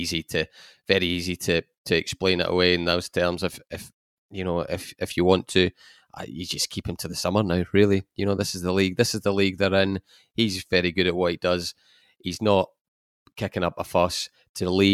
easy to very easy to to explain it away in those terms if if you know if if you want to." you just keep him to the summer now, really. You know, this is the league. This is the league they're in. He's very good at what he does. He's not kicking up a fuss to